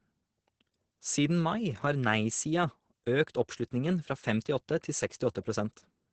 Siden mai har nei-sida økt oppslutningen fra 58 til 68 prosent.